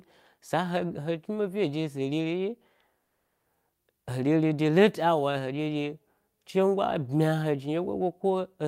sa he he chnilo gye de se re’ re ɗye he re’re de lati awa he ɗye ɗye tsongo a ɓmya he jni ɗyego, dyegoi ko